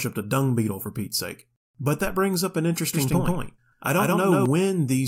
a dung beetle for Pete's sake. But that brings up an interesting point. I don't know when these